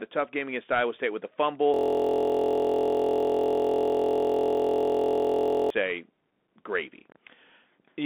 the tough game against Iowa State with a fumble. say, gravy.